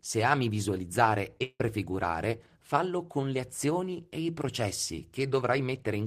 se ami visualizzare e prefigurare, fallo con le azioni e i processi che dovrai mettere in